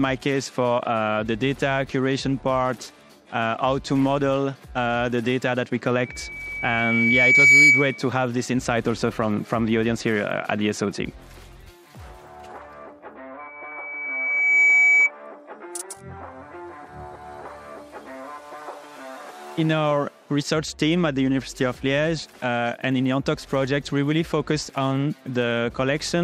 my case for uh, the data curation part, uh, how to model uh, the data that we collect. And yeah, it was really great to have this insight also from, from the audience here uh, at the SOT. In our research team at the University of Liège uh, and in the ONTOX project, we really focused on the collection